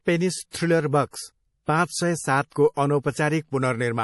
Spanish thriller बक्स पाँच सय सातको अनौपचारिक पुनर्निर्माण